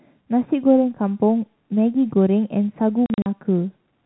Nasi Goreng Kampung Maggi Goreng and Sagu Melaka